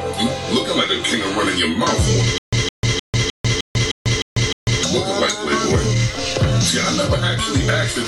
You looking like a king and running your mouth when you you looking like, playboy. See, I never actually asked if